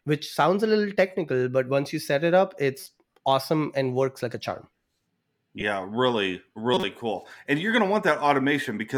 which sounds a little technical, but once you set it up, it's awesome and works like a charm. Yeah, really, really cool. And you're going to want that automation because